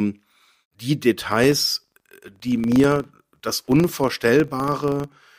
die Details, die mir das Unvorstellbare